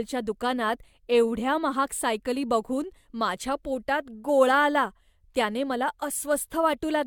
दुकानात एवढ्या महाग सायकली बघून माझ्या पोटात गोळा आला. त्याने मला अस्वस्थ वाटू